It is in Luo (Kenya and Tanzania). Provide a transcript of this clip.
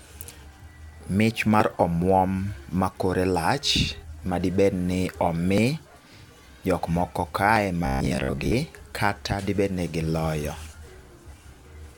Mich mar omwom ma kore lach ma dibedni omi jok moko ka manyiero gi kata dibedni giloyo